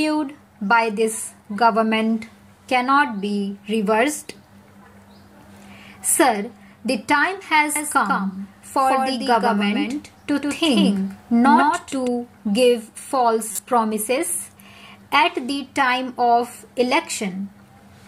by this government cannot be reversed? Sir, the time has come for the government to think not to give false promises at the time of election.